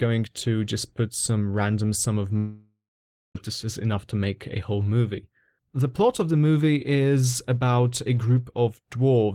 going to just put some random sum of that this is enough to make a whole movie. The plot of the movie is about a group of dwarves